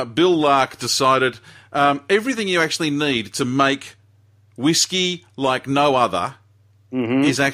Bill Lark decided um, everything you actually need to make whiskey like no other mm-hmm. is